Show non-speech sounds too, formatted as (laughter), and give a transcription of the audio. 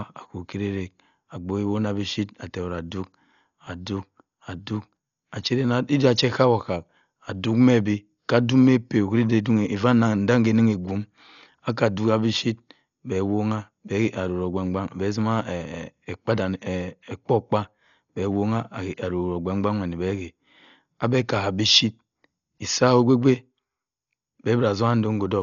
oruka-osuk-kireke. ogbowa ewona ma chip aduk. ima a chedane ake awuka. aduk mah abeb ojuea. aka-duka mah-chip. beh wonga. beh rora-ogbang--ogbang (hesitation) omman ekpo-kpa. beh wongha ake. abeh ka bu-chip. ti okpei-okpei